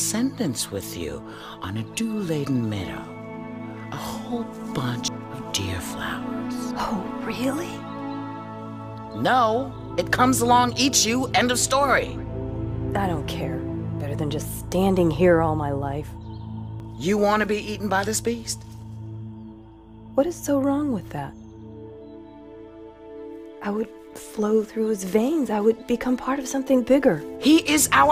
descendants with you on a dew laden meadow, a whole bunch of deer flowers. Oh, really? No. It comes along, eats you, end of story. I don't care. Better than just standing here all my life. You want to be eaten by this beast? What is so wrong with that? I would flow through his veins. I would become part of something bigger. He is our